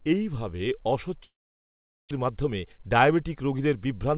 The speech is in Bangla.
এই ভাবে, অস্বচ্ছ মাধ্যমে ডায়াবিটিক রোগীদের বিভ্রান্ত